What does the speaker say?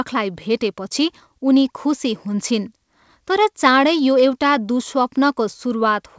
गोरखलाई भेटेपछि उनी खुसी हुन्छिन् तर चाँडै यो एउटा दुःस्वप्नको सुरुवात